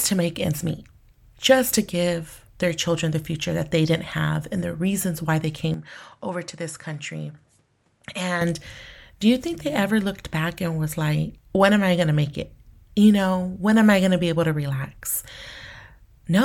to make ends meet, just to give their children the future that they didn't have and the reasons why they came over to this country. And do you think they ever looked back and was like, when am I going to make it? You know, when am I going to be able to relax?